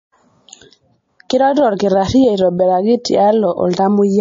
Keirorita olkitari aitobiraki tialo oltamwoyiai.